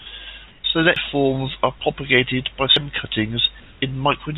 Selected forms are propagated by stem cuttings in Micronesia.